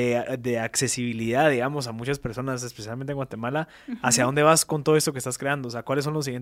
de, accesibilidad, digamos, a muchas personas, especialmente en Guatemala, ¿hacia dónde vas con todo esto que estás creando? O sea, ¿cuáles son los siguientes